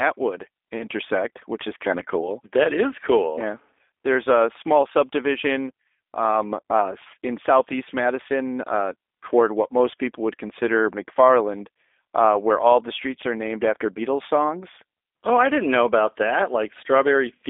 Atwood intersect, which is kind of cool. That is cool. Yeah. There's a small subdivision um, uh, in southeast Madison uh, toward what most people would consider McFarland uh, where all the streets are named after Beatles songs. Oh, I didn't know about that. Like strawberry